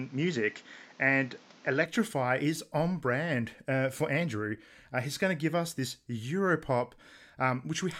music. And Electrify is on brand uh, for Andrew. Uh, he's going to give us this Europop, um, which we